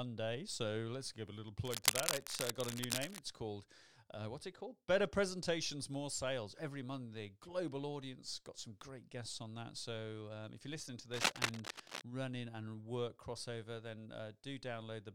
Monday, so let's give a little plug to that. It's uh, got a new name. It's called, uh, what's it called? Better Presentations, More Sales. Every Monday, global audience. Got some great guests on that. So um, if you're listening to this and run in and work crossover, then uh, do download the